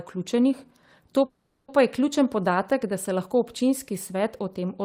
vključenih, to pa je ključen podatek, da se lahko občinski svet o tem